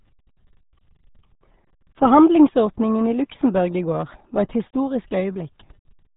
Forhandlingsåpningen i Luxembourg i går var et historisk øyeblikk.